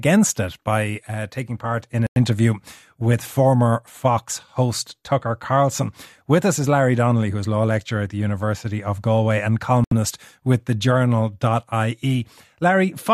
against it by uh, taking part in an interview with former Fox host Tucker Carlson. With us is Larry Donnelly, who is law lecturer at the University of Galway and columnist with the journal.ie. Larry,